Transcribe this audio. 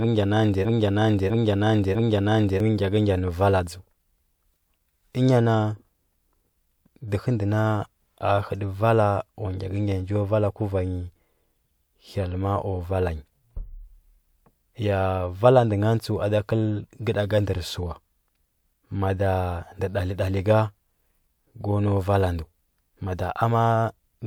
gyakəgya nge gyakəgya nə vala dza. ənya ne dəhə ndə na a həti vala ku gyakəgya nyi cho va kuvannyi heyl ma kwa vala nyi ya vala ndə ngan tsəu a da kəl ka da ka ndər sə wa mada ndə dalidali ka k unau vala ndə mada amani